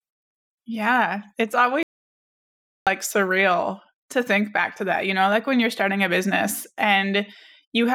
Yeah, it's always like surreal to think back to that, you know, like when you're starting a business and you